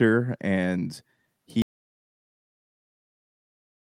and